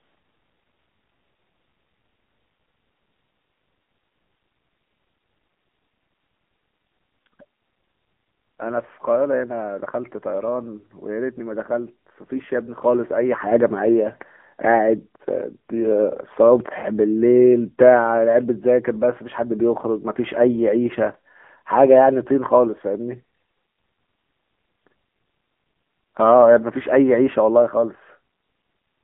انا في القاهره هنا دخلت طيران ويا ريتني ما دخلت مفيش يا ابني خالص اي حاجه معايا قاعد آه، دي- صبح بالليل بتاع لعب بتذاكر بس مفيش حد بيخرج مفيش اي عيشه حاجه يعني طين خالص فاهمني اه يا ابني مفيش اي عيشه والله خالص